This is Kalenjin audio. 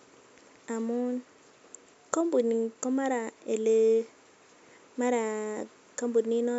amun kompunit ko mara ele mara kompunit